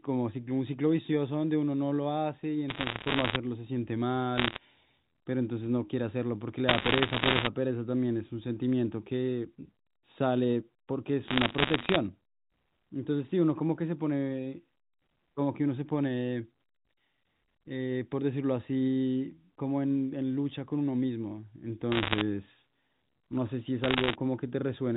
como ciclo- un ciclo vicioso donde uno no lo hace y entonces por no hacerlo se siente mal, pero entonces no quiere hacerlo porque le da pereza, pero esa pereza también es un sentimiento que sale porque es una protección. Entonces sí, uno como que se pone, como que uno se pone, eh, por decirlo así, como en, en lucha con uno mismo. Entonces, no sé si es algo como que te resuene